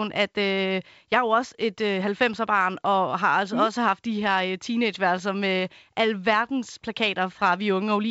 at øh, jeg er jo også et øh, 90'er-barn, og har altså mm. også haft de her øh, teenageværelser med alverdens plakater fra Vi Unge og